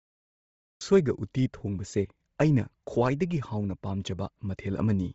ꯎꯁꯣꯏꯒ ꯎꯇꯤ ꯊꯣꯡꯕꯁꯦ ꯑꯩꯅ ꯈ꯭ꯋꯥꯏꯗꯒꯤ ꯍꯥꯎꯅ ꯄꯥꯝꯖꯕ ꯃꯊꯦꯜ ꯑꯃꯅꯤ꯫